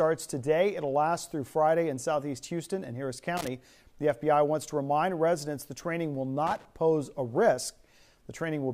starts today. It'll last through Friday in Southeast Houston and Harris County. The FBI wants to remind residents the training will not pose a risk. The training will